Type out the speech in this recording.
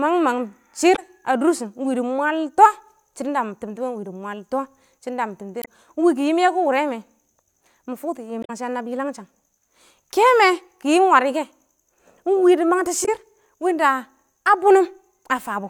mangɪm shɪrr a dʊrshɪn ɪng wɪ dɪ mwaltɔ shɪdɔn da mɪ tɪmtɔ wɛ ɪng wɪ dɪ mwaltɔ shɪdɔn da mɪ timtɔ wɛ ɪng wɪ dɪ mwaltɔ shɔdɔn da mɪ tɪm tɔ kɛ, ɪng kɪ yɪɪm yɛki wʊrɛ mɛ, mɪ fʊk tɔ yɪm nangshɪ a nabbʊ yalangshang kɛmwe kɪ yɪɪm warɪ kɛ, ɪng wɪ dɪ mangtɔ shɪrr a bʊnʊm a fabɔ,